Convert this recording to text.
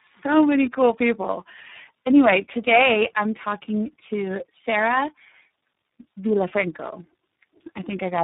so many cool people. Anyway, today I'm talking to Sarah Villafranco. I think I got